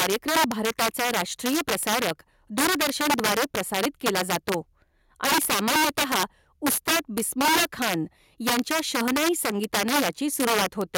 कार्यक्रम भारताचा राष्ट्रीय प्रसारक दूरदर्शनद्वारे प्रसारित केला जातो आणि सामान्यतः उस्ताद बिस्मिल्ला खान यांच्या शहनाई संगीताने याची सुरुवात होते.